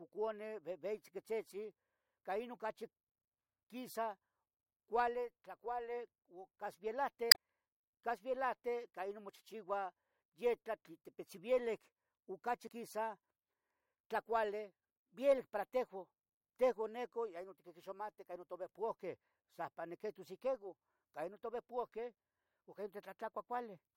xococucuneh, vehveyin, tziquitzitzin ca inun cachi quisa. cuale tlacuale u casvielahten, casvielahten ca inun mochihchiua. yetlah tlen tepitzin vielic Ucachi quisa tlacuale vielic para tehoun, tehoun neco ya inun. tiquiquixmateh ica inun todavia pohqueh, xa pan niquehtos iquego. ica inun todavia pohqueh oc giente tlatlacua cuale